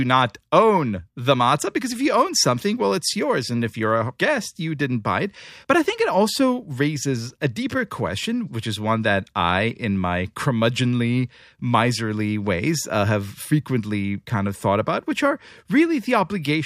not own the matzah? Because if you own something, well, it's yours. And if you're a guest, you didn't buy it. But I think it also raises a deeper question, which is one that I, in my curmudgeonly, miserly ways, uh, have frequently kind of thought about, which are really the obligations